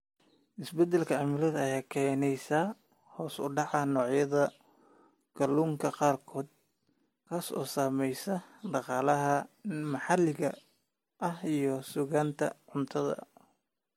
Isbeddelka cimilada ayaa keenaya hoos u dhaca noocyada kalluunka qaarkood, kaas oo saameeya dhaqaalaha maxalliga ah iyo sugnaanta cuntada.